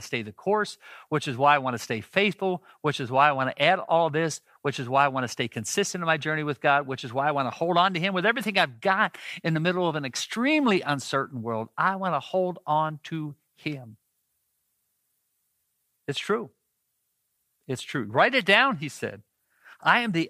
stay the course, which is why I want to stay faithful, which is why I want to add all this, which is why I want to stay consistent in my journey with God, which is why I want to hold on to Him with everything I've got in the middle of an extremely uncertain world. I want to hold on to Him. It's true. It's true. Write it down, he said. I am the